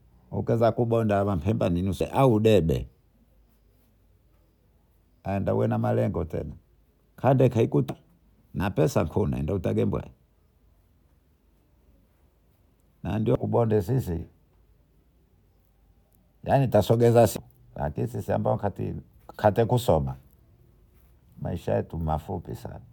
Ukianzakubonda mapembani nusu au debe endeuwenamalengo tena kadeke ikutosha na pesa huna endeutakembwe nandio huku bonde sisi yanitutasogeza siku tuu lakisisi kateekusoma maishayetu mafupi sana